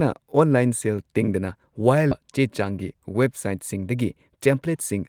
online sale ꯇꯤꯡꯗꯅ ꯋꯥꯌꯦꯜꯂꯣꯟꯒꯤ ꯆꯦ ꯆꯥꯡꯒꯤ ꯋꯦꯕꯁꯥꯏꯠꯁꯤꯡꯗꯒꯤ ꯇꯦꯝꯄ꯭ꯂꯦꯠꯁꯤꯡ